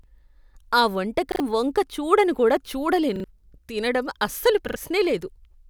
ఆ వంటకం వంక చూడను కూడా చూడలేను తినడం అసలు ప్రశ్నే లేదు.